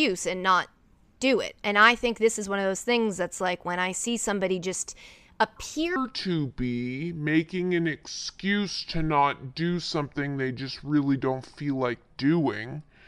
and not do it and i think this is one of those things that's like when i see somebody just appear to be making an excuse to not do something they just really don't feel like doing